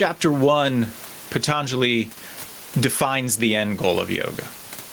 chapter one, Patanjali defines the end goal of yoga.